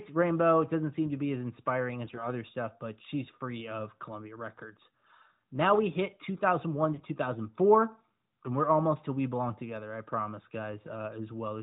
Rainbow. It doesn't seem to be as inspiring as her other stuff, but she's free of Columbia Records. Now we hit 2001 to 2004, and we're almost till we belong together. I promise, guys, uh, as well.